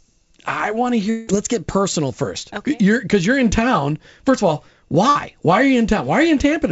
I want to hear, let's get personal first. Okay. You're Because you're in town. First of all, why? Why are you in town? Why are you in Tampa